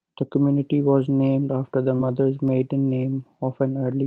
The community was named after the mother's maiden name of an early